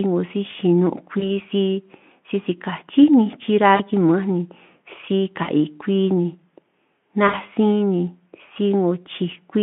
'ngo si chinun' kwi si sisi kachí nninj chira kimanj sij ka'i kwi ni, natsin ni sij 'ngo chij kwi